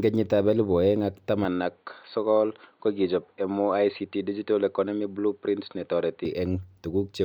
kenyitab elebu oeng ak taman ak sokol ko kichob MoICT Digital Economy Blueprint nereti eng tuguk cheu